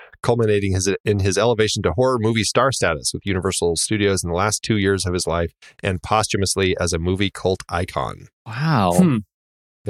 culminating his, in his elevation to horror movie star status with Universal Studios in the last two years of his life and posthumously as a movie cult icon. Wow. Hmm.